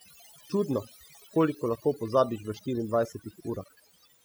Čudno, koliko lahko pozabiš v štiriindvajsetih urah.